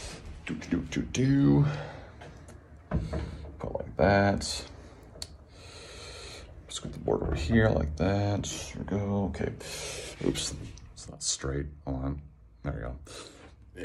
Do do do do. Go like that. Scoot the board over here like that. Here we go. Okay. Oops, it's not straight. Hold on. There we go.